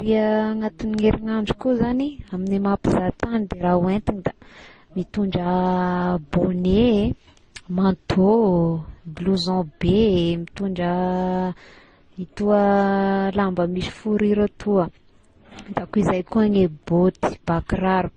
anatign'ny herinandro koa izagny, amin'ny maha mpizaha tagny de raha hoentina da mitondra bonnet eh manteau, blousson be, mitondra itoa lamba misy fourure atoà, da koa izay koa ny bôty, ba-kiraro,